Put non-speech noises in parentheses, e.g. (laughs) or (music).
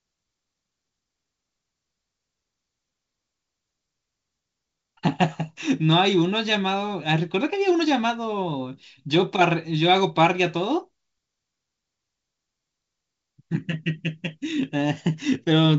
(laughs) no hay uno llamado, ah, recuerdo que había uno llamado Yo, par, yo hago parry a todo, (laughs) Eh, pero